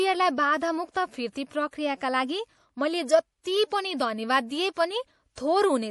कुरियरलाई बाधामुक्त फिर्ती प्रक्रियाका लागि मैले जति पनि धन्यवाद दिए पनि थोर हुनेछ,